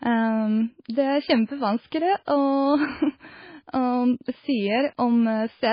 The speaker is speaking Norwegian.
Det er kjempevanskelig å sier om selv.